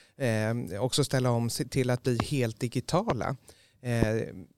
eh också ställa om till att bli helt digitala. Eh,